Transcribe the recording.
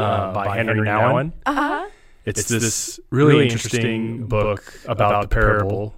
Uh, by Henry Nouwen. Uh huh. It's this really interesting book about the parable